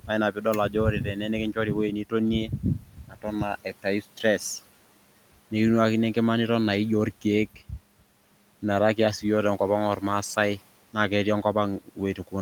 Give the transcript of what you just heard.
naina piidol ajo ore tene nikinchori ewueji nitonie aton aitayu stress nikinuakini enkima niton aij orkeek ina taa kias yiook tenkop ang ormaasay naa ketii enkop ang iwuejitin kumok